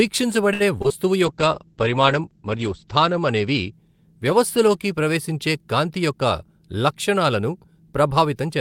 వీక్షించబడే వస్తువు యొక్క పరిమాణం మరియు స్థానం అనేవి వ్యవస్థలోకి ప్రవేశించే కాంతి యొక్క లక్షణాలను ప్రభావితం